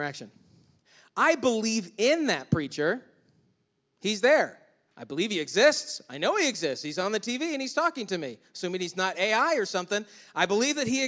interaction. I believe in that preacher. He's there. I believe he exists. I know he exists. He's on the TV and he's talking to me. Assuming he's not AI or something, I believe that he